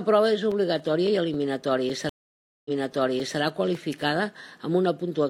prova és obligatòria i eliminatòria, i serà qualificada amb una